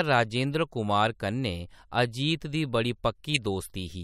राजेंद्र कुमार कन्नै अजित दी बड़ी पक्की दोस्ती